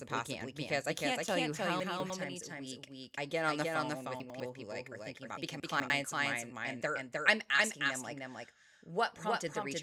possibly can because I can't tell you how many times a week I get on the phone with people who like are thinking about becoming clients of mine and they're I'm asking them like, what prompted the reach